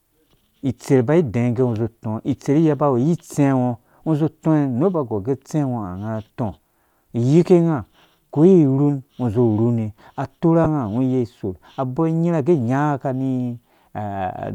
itser ba idɛɛngge ungo uzi utɔ itser iyirye iba iwu iyi utsɛ ngo ungo uzi utɔ we ni ba ugɔr gɛ utsɛ ngo ung itɔ uyike unga ko irhun ungo uzi urhune atorha unga ungɔ nzi uyei usorh abɔɔ anirha agɛ unya unge ka ni